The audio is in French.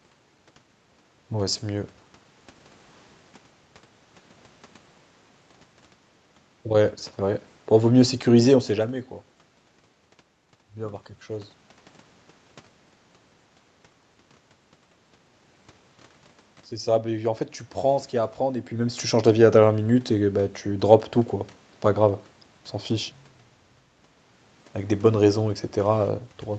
Ouais, c'est mieux. Ouais, c'est vrai. Bon, vaut mieux sécuriser, on sait jamais quoi. Mieux avoir quelque chose. C'est ça, mais en fait, tu prends ce qu'il y a à prendre et puis même si tu changes d'avis à la dernière minute, et, bah, tu drops tout quoi. C'est pas grave, on s'en fiche. Avec des bonnes raisons, etc. euh, t'auras